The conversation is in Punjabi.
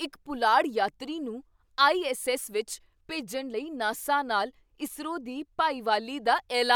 ਇੱਕ ਪੁਲਾੜ ਯਾਤਰੀ ਨੂੰ ਆਈ.ਐੱਸ.ਐੱਸ. ਵਿੱਚ ਭੇਜਣ ਲਈ ਨਾਸਾ ਨਾਲ ਇਸਰੋ ਦੀ ਭਾਈਵਾਲੀ ਦਾ ਐਲਾਨ